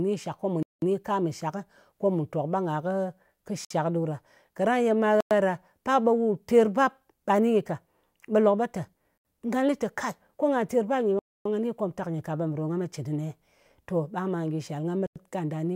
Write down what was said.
ni shak, ko mu ni kam kɨ shak. Ko mù tòk ɓang a kɨ shak ɗo ɗa. Kaɗang ye magha ɗa karang wu ter bap be gah ni nyɨ ka, ɓe lok ɓe lɨ te, kai, ko nga ter bap nyɨ ɓe nga ni komtak nyɨ ka ɓe me ɗo nga met cɨn kɨnie? To, ɓang ba gyi shal. Nga met kwa nda